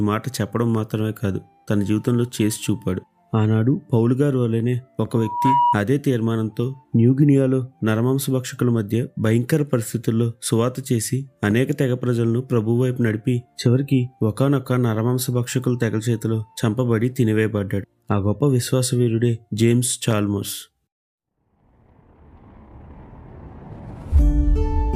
మాట చెప్పడం మాత్రమే కాదు తన జీవితంలో చేసి చూపాడు ఆనాడు పౌలు గారు వల్లనే ఒక వ్యక్తి అదే తీర్మానంతో న్యూగినియాలో భక్షకుల మధ్య భయంకర పరిస్థితుల్లో సువాత చేసి అనేక తెగ ప్రజలను ప్రభు వైపు నడిపి చివరికి నరమాంస భక్షకుల తెగల చేతిలో చంపబడి తినివేయబడ్డాడు ఆ గొప్ప విశ్వాస వీరుడే జేమ్స్ చాల్మోస్